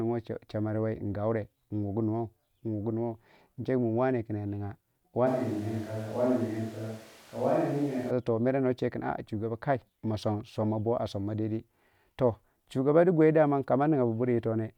nin we chamere ngaure nwugu nuwau nwagunuwau nchemin wane kin yai ninga yinna kasa wane ninga yinna asa ka wane ninyinna kasa too mere shugaba kai somma boo a somma daidai too shugaba du gwi daman kama ningbu buri yiitone